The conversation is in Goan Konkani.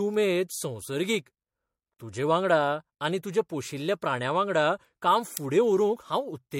उमेद संसर्गीक ! तूजेवांगडा आनी तुज्या पोशिल्ल्या प्राण्यांवांगडा काम फुडें व्हरूंक हांव उत्तेजित